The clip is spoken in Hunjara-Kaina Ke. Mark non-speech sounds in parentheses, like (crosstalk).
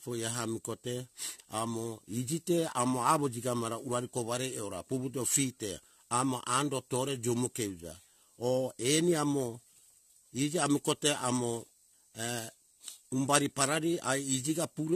ifoi amu kote (noise) amo iji te amo awo jigamara wan kouari eora puvuto fi te amo ando tore joumu ke uja oh eni amo iji ami kote amo (hesitation) umbari parari ai ijika pure